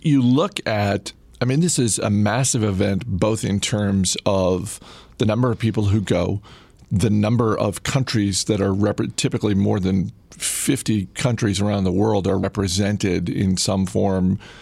you look at, I mean, this is a massive event, both in terms of the number of people who go, the number of countries that are rep- typically more than 50 countries around the world are represented in some form